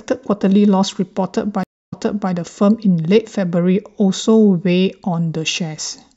quarterly loss reported by the firm in late February also weighed on the shares